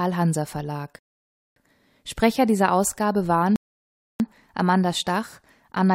Karl-Hanser-Verlag Sprecher dieser Ausgabe waren Amanda Stach, Anna